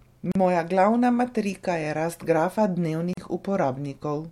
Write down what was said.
Moja glavna matrika je rast grafa dnevnih uporabnikov.